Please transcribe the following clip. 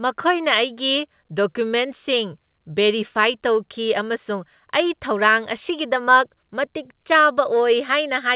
ꯃꯈꯣꯏꯅ ꯑꯩꯒꯤ ꯗꯣꯀꯨꯃꯦꯟꯠꯁꯤꯡ ꯚꯦꯔꯤꯐꯥꯏ ꯇꯧꯈꯤ ꯑꯃꯁꯨꯡ ꯑꯩ ꯊꯧꯔꯥꯡ ꯑꯁꯤꯒꯤꯗꯃꯛ ꯃꯇꯤꯛ ꯆꯥꯕ ꯑꯣꯏ ꯍꯥꯏꯅ